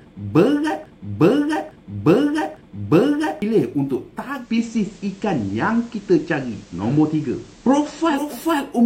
dipilih untuk target spesies ikan yang kita cari. Nombor tiga, profil